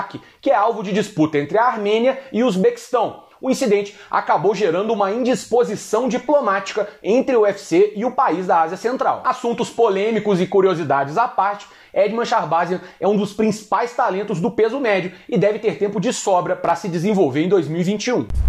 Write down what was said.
que é alvo de disputa entre a Armênia e o Uzbequistão. O incidente acabou gerando uma indisposição diplomática entre o UFC e o país da Ásia Central. Assuntos polêmicos e curiosidades à parte, Edman Charbazian é um dos principais talentos do peso médio e deve ter tempo de sobra para se desenvolver em 2021.